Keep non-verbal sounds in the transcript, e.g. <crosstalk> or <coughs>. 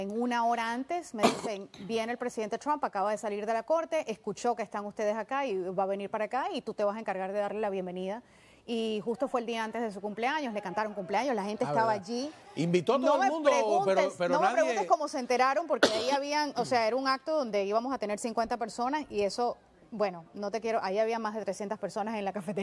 en una hora antes me dicen, <coughs> viene el presidente Trump, acaba de salir de la corte, escuchó que están ustedes acá y va a venir para acá y tú te vas a encargar de darle la bienvenida y justo fue el día antes de su cumpleaños, le cantaron cumpleaños, la gente ah, estaba allí. Invitó a todo el mundo, pero, No me preguntes cómo se enteraron, porque ahí habían, o sea, era un acto donde íbamos a tener 50 personas y eso bueno, no te quiero, ahí había más de 300 personas en la cafetería